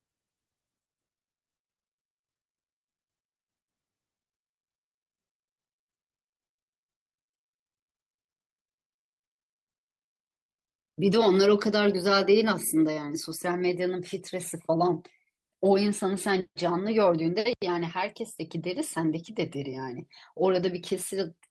Bir de onlar o kadar güzel değil aslında yani sosyal medyanın filtresi falan. O insanı sen canlı gördüğünde yani herkesteki deri sendeki de deri yani. Orada bir kesi,